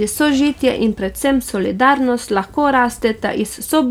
sožitje in predvsem solidarnost lahko rasteta iz